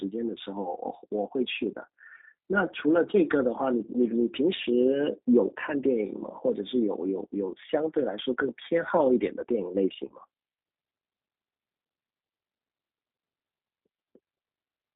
间的时候我我会去的。那除了这个的话，你你你平时有看电影吗？或者是有有有相对来说更偏好一点的电影类型